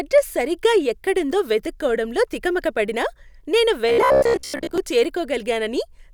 address సరిగ్గా ఎక్కడుందో వెతుక్కోవడంలో తికమకబడినా, నేను వెళ్ళాల్సిన చోటుకు చేరుకోగలిగానని